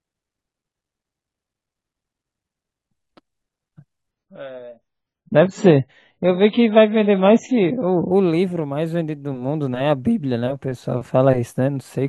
é, Deve ser. Eu vi que vai vender mais que o, o livro mais vendido do mundo, né? A Bíblia, né? O pessoal fala isso, né? Não sei